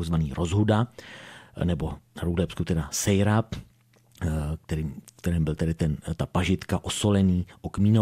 zvaný rozhuda nebo na Rudebsku teda Sejrab, eh, kterým, kterým byl tedy ten, eh, ta pažitka osolený,